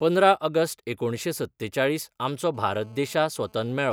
पंदरा अगस्ट एकोणशें सत्तेचाळीस आमचो भारत देशा स्वतन मेळो.